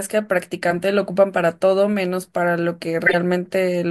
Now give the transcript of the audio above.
que al practicante lo ocupan para todo menos para lo que realmente lo